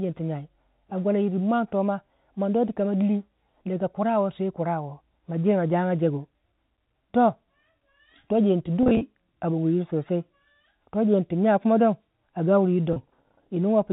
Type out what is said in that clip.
jenitu jyai akwalayir mwei toma mwegto tu kama dili daga kura woo sai kura woo ma je ma jagya jegu toh to jeni tu dui a bogoyiru to jeni tu kuni sosai toh jeni to jyan kuma don a gauriyiri don yinu guwei pu